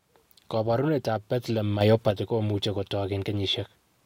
koporunetap Bethlem myopathy komuche kotok en kenyisiek.